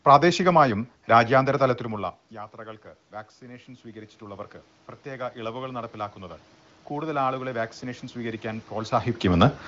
പ്രാദേശികമായും രാജ്യാന്തര തലത്തിലുമുള്ള യാത്രകൾക്ക് വാക്സിനേഷൻ സ്വീകരിച്ചിട്ടുള്ളവർക്ക് പ്രത്യേക ഇളവുകൾ നടപ്പിലാക്കുന്നത് കൂടുതൽ ആളുകളെ വാക്സിനേഷൻ സ്വീകരിക്കാൻ പ്രോത്സാഹിപ്പിക്കുമെന്ന്